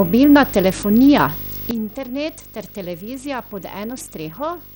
mobilna telefonija, internet ter televizija pod eno streho?